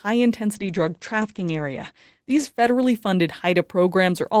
High Intensity Drug Trafficking Area. These federally funded HIDTA programs are